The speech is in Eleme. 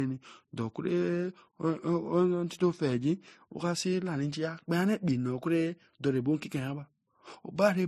areni do kure ntito feigne, oka see la ra nchia, kpanee kpii nee ku do ra bo nkiken aba. obari